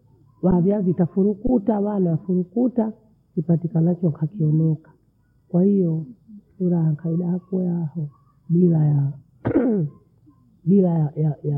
waha viazi tafurukuta, wana wafurukuta kipatikanacho khakieneka. Kwahiyo furaha kauda hakwa, bila yaa bila ya- ya-